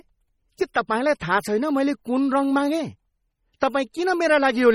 के तपाईँलाई थाहा छैन मैले कुन रङ मागेँ? तपाईँ किन मेरा लागि यो